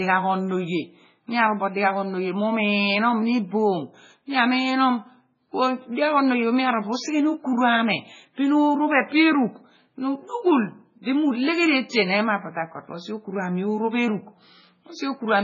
dighaagh ononoye mi arol pho dighaagh onoye mi umiinuun ni iboom mi amiinu kuo dighaagh ononoye pho mi arol bo usighem okuru ami bin oroph epe erugh dughul di mi ulegheri eten ema a port-harcourt ku osighe okuru ami oropho erugh ro sighe okuru ami